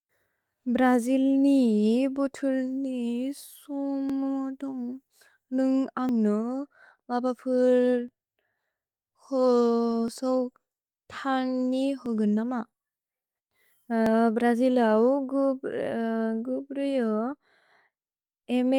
Brazil नि बोतुल् नि सुनोदोन्ग् नुन्ग् अन्ग्नु बबपुल् क्सो क्सो तन् नि क्सो गुन म। भ्रजिलौ गुब्रु जो एमे